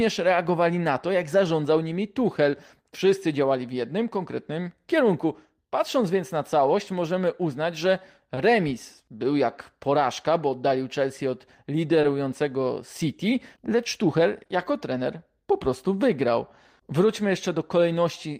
reagowali na to, jak zarządzał nimi Tuchel. Wszyscy działali w jednym konkretnym kierunku. Patrząc więc na całość, możemy uznać, że remis był jak porażka, bo oddalił Chelsea od liderującego City, lecz Tuchel jako trener po prostu wygrał. Wróćmy jeszcze do kolejności